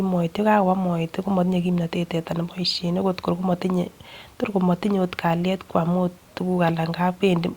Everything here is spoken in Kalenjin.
moet, yekakoba moet komotinye kimnotet teta noboishen ne kor komotinye tor komotinye ot kaliet Kam ot tukuk alak ngap pendii